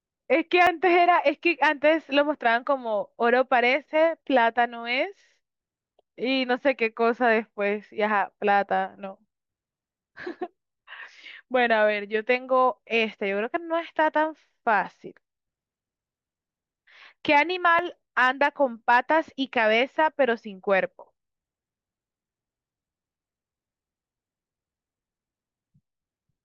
Es que antes era, es que antes lo mostraban como oro parece, plátano es, y no sé qué cosa después, y ajá, plátano. Bueno, a ver, yo tengo este, yo creo que no está tan fácil. ¿Qué animal anda con patas y cabeza pero sin cuerpo?